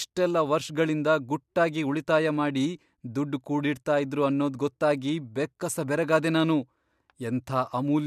ಇಷ್ಟೆಲ್ಲ ವರ್ಷ್ಗಳಿಂದ ಗುಟ್ಟಾಗಿ ಉಳಿತಾಯ ಮಾಡಿ ದುಡ್ಡ್ ಕೂಡಿಡ್ತಾ ಇದ್ರು ಅನ್ನೋದ್ ಗೊತ್ತಾಗಿ ಬೆಕ್ಕಸ ಬೆರಗಾದೆ ನಾನು. ಎಂಥ ಅಮೂಲ್ಯ